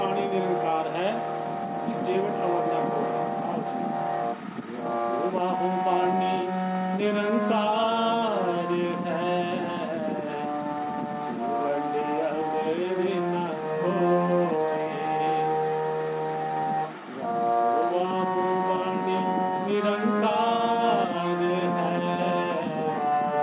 वाणी निरंकार है इस जीवन अवज्ञा को आओ जी वाह वाणी निरंकार